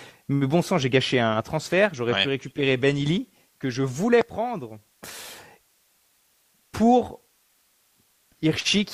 Mais bon sang, j'ai gâché un, transfert. J'aurais pu récupérer Ben Illy, que je voulais prendre pour Hirschi